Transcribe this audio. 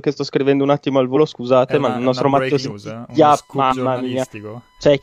che sto scrivendo un attimo al volo, scusate, una, ma il nostro Matteo News, eh? yeah, mamma mia. Cioè